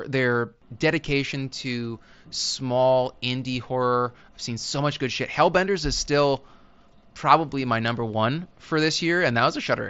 their dedication to small indie horror. I've seen so much good shit. Hellbenders is still probably my number one for this year, and that was a Shudder